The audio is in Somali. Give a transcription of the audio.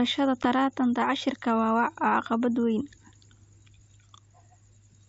waxbarashada taranta casriga ah waa caqabad weyn.